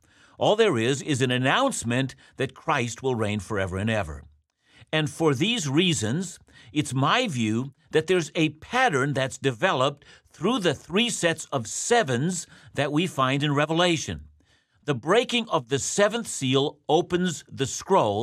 All there is is an announcement that Christ will reign forever and ever. And for these reasons, it's my view that there's a pattern that's developed through the three sets of sevens that we find in Revelation. The breaking of the seventh seal opens the scroll,